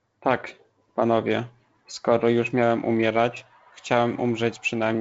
"Tak, panowie, skoro już miałem umierać, chciałem umrzeć przynajmniej